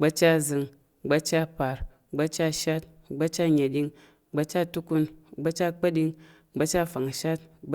ugba̱pchi azəng, gba̱pchi aparəmm, gba̱pchi ashatɗing, gba̱pchi anna̱ɗing, gba̱pchi atukun. gba̱pchi akpa̱ɗing, gba̱pchi afangshat,